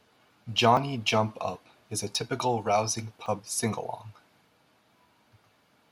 "Johnny Jump Up" is a typical rousing pub sing-along.